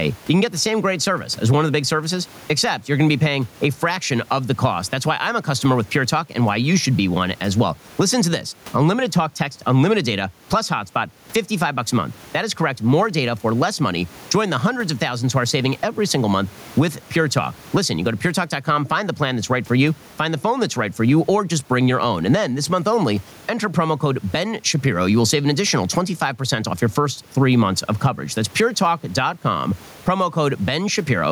You can get the same great service as one of the big services, except you're going to be paying a fraction of the cost. That's why I'm a customer with Pure Talk and why you should be one as well. Listen to this. Unlimited talk, text, unlimited data, plus hotspot, 55 bucks a month. That is correct. More data for less money. Join the hundreds of thousands who are saving every single month with Pure Talk. Listen, you go to puretalk.com, find the plan that's right for you, find the phone that's right for you, or just bring your own. And then this month only, enter promo code Ben Shapiro. You will save an additional 25% off your first three months of coverage. That's puretalk.com, promo code Ben Shapiro.